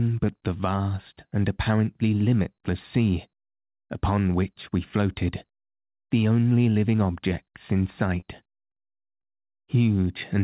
but the vast and apparently limitless sea, upon which we floated the only living objects in sight. Huge and